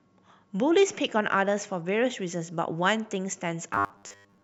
bullies pick on others for various reasons but one thing stands out